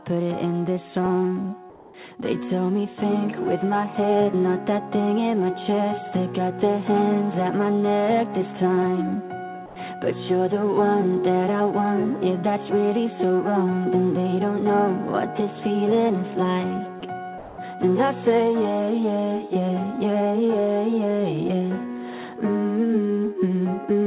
put it in this song. They tell me think with my head, not that thing in my chest. They got their hands at my neck this time. But you're the one that I want If that's really so wrong Then they don't know what this feeling is like And I say yeah, yeah, yeah, yeah, yeah, yeah, yeah mm -hmm,